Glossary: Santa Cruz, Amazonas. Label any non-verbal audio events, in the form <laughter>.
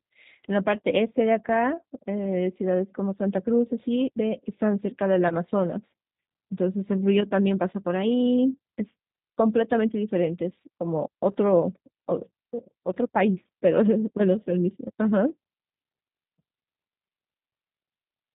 en la parte este de acá, eh, ciudades como Santa Cruz, así, ve, están cerca del Amazonas. Entonces el río también pasa por ahí, es completamente diferente, es como otro, o- otro país, pero <laughs> bueno, es el mismo. Ajá.